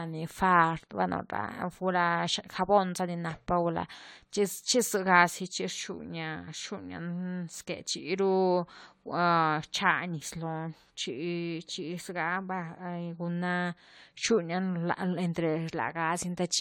fá, bueno, gula jabon za ni rapa, chi-chi zegasi chi rxuña-rxuña sque chiru rcha niz loni chi, chi zega va, guna gixinia ni entre lágá sini te chi